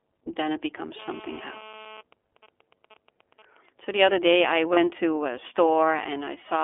Then it becomes something else. So the other day I went to a store and I saw